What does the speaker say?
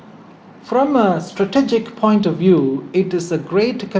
from a strategic point of view it's a great